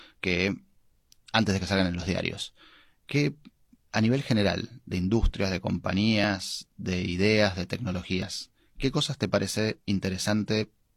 que antes de que salgan en los diarios. Que a nivel general, de industrias, de compañías, de ideas, de tecnologías, ¿qué cosas te parece interesante